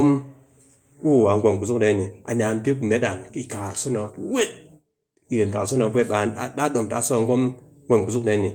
kwa gwom kuzuk dee ni a ni a bii ku met an yi kakar so ni mop weet. Ɗikin kar so ni mop weet daa ɗom taa so a gwom kuzuk dee ni